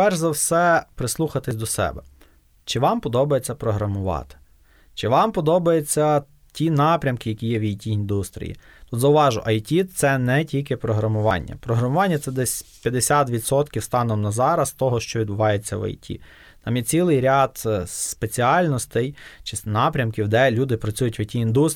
Перш за все, прислухатись до себе. Чи вам подобається програмувати? Чи вам подобаються ті напрямки, які є в it індустрії? Тут зауважу, IT це не тільки програмування. Програмування це десь 50% станом на зараз того, що відбувається в IT. Там є цілий ряд е, спеціальностей чи напрямків, де люди працюють в it індустрії.